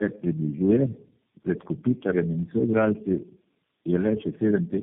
približuje, pred Kopitarjem in soigralci je le še sedem